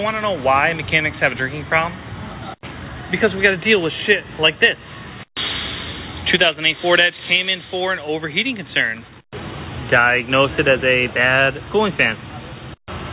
want to know why mechanics have a drinking problem? Because we got to deal with shit like this. 2008 Ford Edge came in for an overheating concern. Diagnosed it as a bad cooling fan.